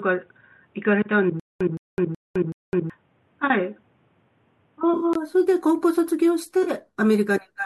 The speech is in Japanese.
か行かれたんではい。ああ、それで高校卒業して、アメリカに行か